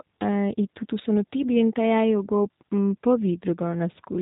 i to tusen og ti begynte jeg å gå p på videregående skole.